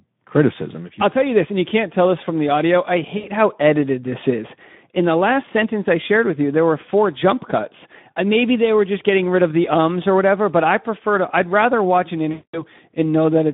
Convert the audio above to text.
criticism. If you- I'll tell you this, and you can't tell this from the audio, I hate how edited this is. In the last sentence I shared with you, there were four jump cuts, and maybe they were just getting rid of the ums or whatever. But I prefer to. I'd rather watch an and know that it's